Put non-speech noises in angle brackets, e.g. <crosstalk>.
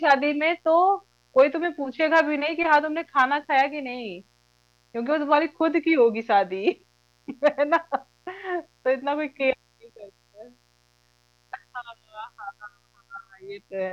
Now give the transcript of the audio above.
शादी में तो कोई तुम्हें पूछेगा भी नहीं कि हाँ तुमने खाना खाया कि नहीं क्योंकि वो तुम्हारी खुद की होगी शादी <laughs> है ना तो इतना कोई केयर नहीं करता है हाँ हाँ हाँ हाँ, ये तो